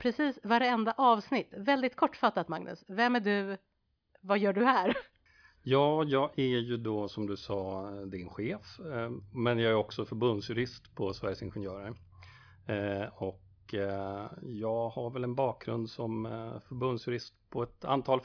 precis varenda avsnitt, väldigt kortfattat Magnus, vem är du? Vad gör du här? Ja, jag är ju då som du sa eh, din chef, eh, men jag är också förbundsjurist på Sveriges Ingenjörer. Och jag har väl en bakgrund som förbundsjurist på ett antal